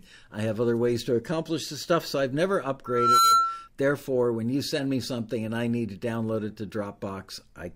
I have other ways to accomplish the stuff, so I've never upgraded it. Therefore, when you send me something and I need to download it to Dropbox, I